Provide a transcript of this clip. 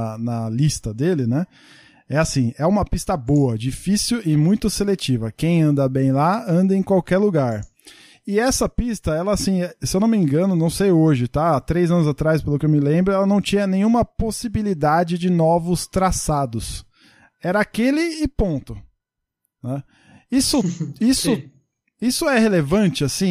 na lista dele, né? É assim, é uma pista boa, difícil e muito seletiva. Quem anda bem lá, anda em qualquer lugar. E essa pista, ela assim, é, se eu não me engano, não sei hoje, tá? Há três anos atrás, pelo que eu me lembro, ela não tinha nenhuma possibilidade de novos traçados. Era aquele e ponto. Né? Isso, isso, isso é relevante, assim,